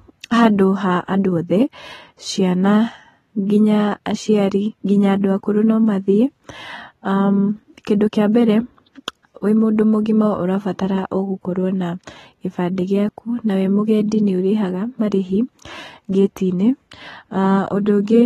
handũ ha andũ othe, ciana nginya aciari, nginya andũ akũrũ nomathiĩ. Kĩndũ kĩambere, wĩ mũndũ mũgima ũrabatara o gũkorwo na gĩbandĩ gĩaku, na wĩ mũgendi nĩ ũrĩhaga marĩhi gate -inĩ. Ũndũ ũngĩ